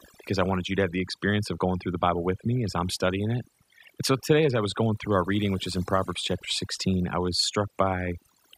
because I wanted you to have the experience of going through the Bible with me as I'm studying it. And so today, as I was going through our reading, which is in Proverbs chapter 16, I was struck by